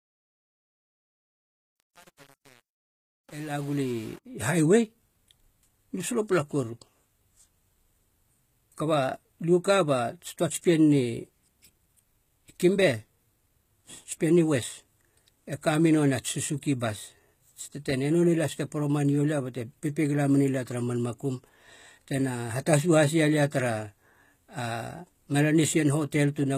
togo lu mi lia ta haia kar ba lia te la guli haiue, aliu solopala koru kaba lu ka bats toats pien ni kimbe ts’pien ni wes e ka mei nonei ats susuki bas, ats tetenei, nonei lahas te poroman nio lia bate pepegi mene lia tara man makum tena hatasu hasia lia tara melanisian hotel tina